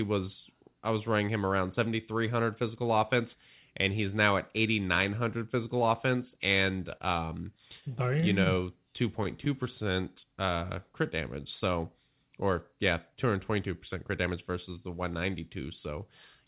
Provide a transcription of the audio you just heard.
was I was running him around 7,300 physical offense, and he's now at 8,900 physical offense, and um, you know 2.2 percent uh, crit damage. So, or yeah, 222 percent crit damage versus the 192. So,